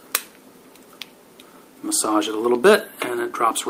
Massage it a little bit and it drops